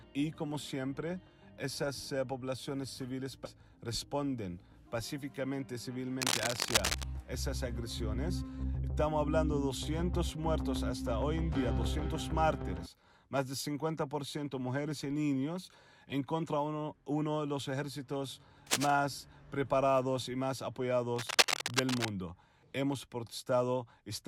y, como siempre, esas eh, poblaciones civiles responden pacíficamente, civilmente hacia esas agresiones. Estamos hablando de 200 muertos hasta hoy en día, 200 mártires, más del 50% mujeres y niños en contra uno de los ejércitos más preparados y más apoyados del mundo. Hemos protestado,